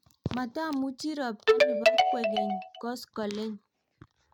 matamuchi robta nibo kwekeny koskoleny